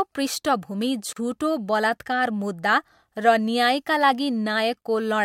पृष्ठभूमि झुटो बलात्कार मुद्दा र न्यायका लागि नायकको